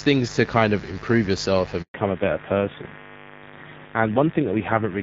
things to kind of improve yourself and become a better person and one thing that we haven't really